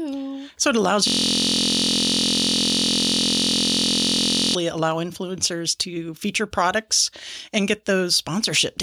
you. So it allows allow influencers to feature products and get those sponsorship